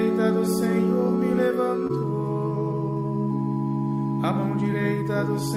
do Senhor me levantou, a mão direita do